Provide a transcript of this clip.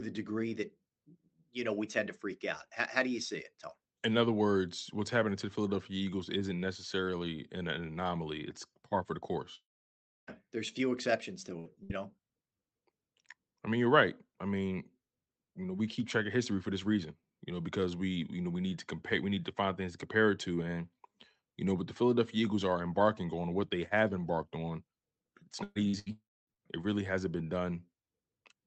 the degree that, you know, we tend to freak out. H- how do you see it, Tone? In other words, what's happening to the Philadelphia Eagles isn't necessarily an, an anomaly, it's par for the course. there's few exceptions to it, you know? I mean, you're right. I mean, you know, we keep track of history for this reason you know, because we, you know, we need to compare, we need to find things to compare it to. And, you know, but the Philadelphia Eagles are embarking on, what they have embarked on, it's not easy. It really hasn't been done.